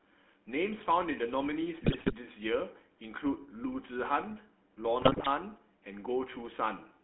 names found in the nominees' list this year include Loo Zihan Lorna Tan and Goh Choo San